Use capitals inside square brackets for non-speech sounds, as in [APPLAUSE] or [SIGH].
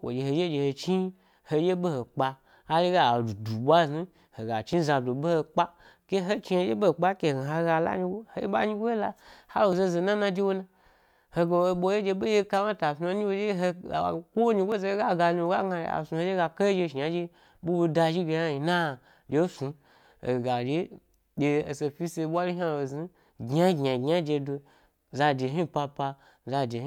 dye hedye dyehe chni he dye ɓe he kpa hari gala du bwa zni tuga chni zada be he kpa, ke he chni he ɗye ɓe he kpanke hegna hega la nyigo la hale zeze nana de woe na he ɓwa ye dye ɓe ɗye komata ɗye a snu yna ndye hedye [UNINTELLIGIBLE] ko nyigo za ɗye ga gani woga gna a snu he dye ga ka ye ɗye shna ɗye ɓe wo da zhi ga yna yna ɗye snun, hega ɗye, ɗye se fi se ɓwari hnalu zhi gyna-gyna gyna dedo zade hni papa, zade